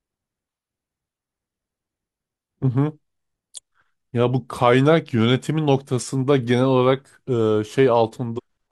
Ya bu kaynak yönetimi noktasında genel olarak e, şey altında